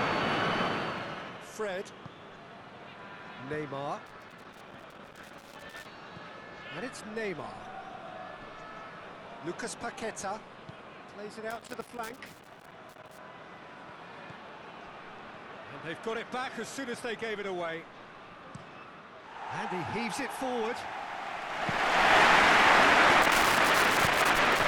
Fred. Neymar. And it's Neymar. Lucas Paqueta plays it out to the flank. And they've got it back as soon as they gave it away. And he heaves it forward.